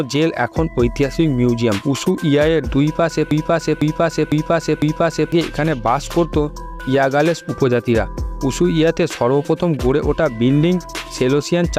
jail এখন ঐতিহাসিক museum উসু ইয়ায়ের দুই পাশে আগে এখানে বাস করত ইয়াগালেস উপজাতিরা উসু ইয়াতে সর্বপ্রথম গড়ে ওঠা বিল্ডিং সেলোসিয়ান